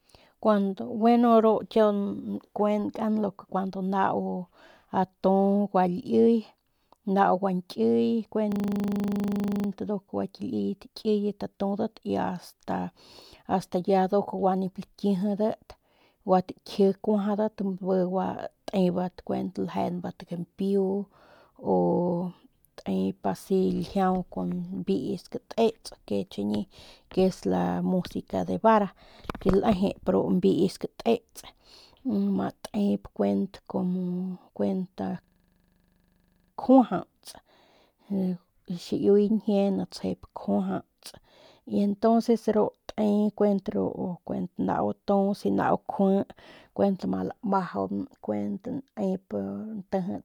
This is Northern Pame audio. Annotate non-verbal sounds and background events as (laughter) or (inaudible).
Cuando gueno ru kiau nkuenkan cuando nau atu gualiy nau guañkiy nduk gua ki liyet kiyet nduk atudat asta asta nduk gua nip lakijidat gua takji kuajadat bi gua tebat kuent gua ljenbat gampiu o kun ljiau skatis que chiñi que es la (noise) de vara que (noise) lejep ru mbe skutis ma tep kumu kuent kuent kjuauts xiiuy ñjie ni tsjep kjuajauts y entonces ru te kuent ru kuent nau atu nau jui nau ama lamajaun kuent nep ntijip